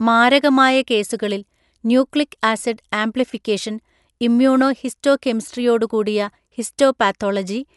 മാരകമായ കേസുകളിൽ, nucleic acid amplification, ഇമ്മ്യൂണോഹിസ്റ്റോകെമിസ്ട്രിയോടുകൂടിയ ഹിസ്റ്റോപഥോളജി,